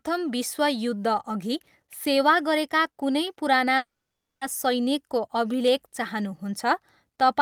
प्रथम विश्वयुद्धअघि सेवा गरेका कुनै पुराना सैनिकको अभिलेख चाहनुहुन्छ,